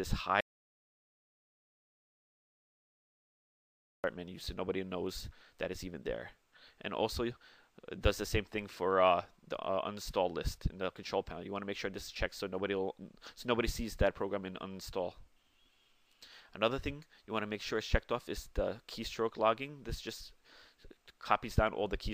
this hide start menu so nobody knows that it's even there. And also, does the same thing for uh, the uh, uninstall list in the control panel. You want to make sure this is checked so nobody so nobody sees that program in uninstall. Another thing you want to make sure is checked off is the keystroke logging. This just copies down all the